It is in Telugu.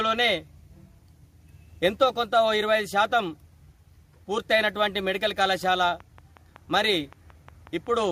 ఎనిమిదిలోనే ఎంతో కొంత ఓ ఇరవై ఐదు శాతం పూర్తయినటువంటి మెడికల్ కళాశాల మరి ఇప్పుడు